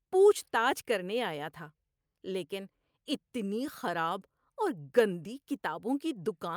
پوچھ تاچھ کرنے آیا تھا لیکن اتنی خراب اور گندی کتابوں کی دکان